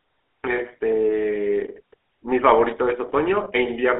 Este, mi favorito es otoño e invierno